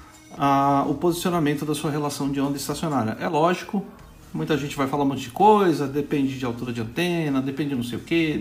a, o posicionamento da sua relação de onda estacionária. É lógico, muita gente vai falar um monte de coisa, depende de altura de antena, depende de não sei o que,